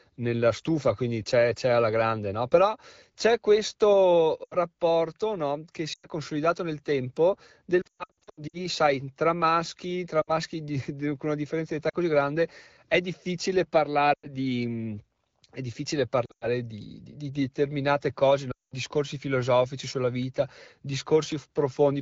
nella stufa, quindi c'è, c'è alla grande, no? però c'è questo rapporto no? che si consolidato nel tempo del fatto di, sai, tra maschi, tra maschi di, di, con una differenza di età così grande è difficile parlare di è difficile parlare di, di, di determinate cose, no? discorsi filosofici sulla vita, discorsi profondi,